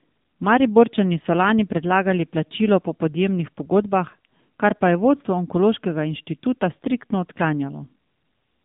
Mariborčani so lani predlagali plačilo po podjemnih pogodbah, kar pa je vodstvo Onkološkega inštituta striktno odklanjalo.